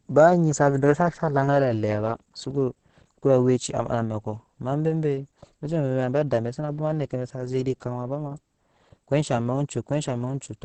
ba ngi sa vɛɛ de ni sa laŋgalɛ aweci ba sukowe aweci ma amɛko ama bebe aweci bon bonɔ abe adabe sana bwoma neke be zek ede bama kosha amɛk oncu kosha mɛk oncu to